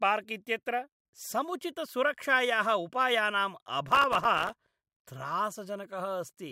Park इत्यत्र समुचितसुरक्षायाः उपायानाम् अभावः त्रासजनकः अस्ति।